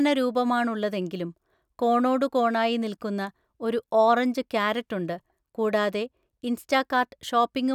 രൂപമാണുള്ളതെങ്കിലും കോണോടുകോണായി നിൽക്കുന്ന ഒരു ഓറഞ്ച് കാരറ്റുണ്ട്, കൂടാതെ ഇൻസ്റ്റാകാർട്ട് ഷോപ്പിംഗുമായി